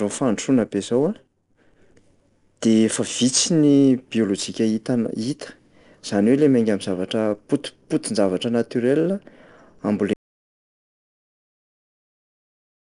andron'ny fandrosoana be zao a, de efa vitsy ny biôlôjika hitana- hita, zany hoe lay mianga am'zavatra poti- potin-javatra naturel ambolena